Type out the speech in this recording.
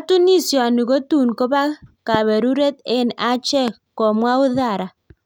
Katunisioni kotun kopaa kaberutet en acheek .komwa uthara